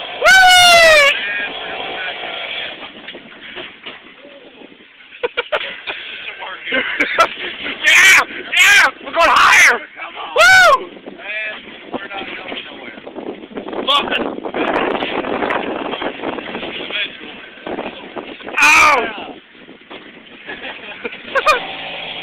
Yeah! We're going higher! Woo! And we're not going nowhere. Fuck!